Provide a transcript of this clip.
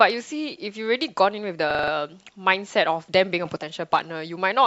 but you see if you really gone into the mindset of them being a potential partner you might not